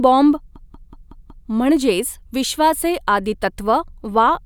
म्हणजेच विश्वाचे आदितत्त्व वा